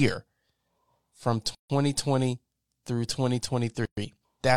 from 2020 through 2023. That's